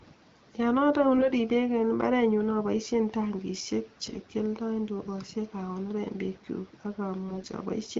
Yan akonori bek en imbarenyu aboishen tangishek chekioldoi en tukoshek akonoren bek chuk ak amuchi aboishen